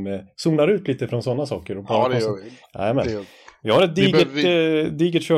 eh, zonar ut lite från sådana saker. Och ja, det gör vi. Jajamän. Vi har ett digert, vi... eh, digert